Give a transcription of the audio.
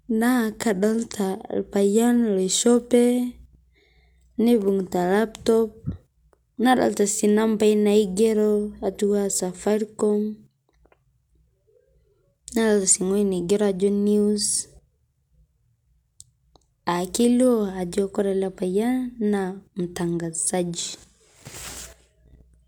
naa kadolita lpayan eishopee neibungita laptop nadolita sii nampai naigeroo atuwaa safaricom nadolita sii ngoji neigero ajoo news aa keilio ajo kore alee payan naa mtangazaji.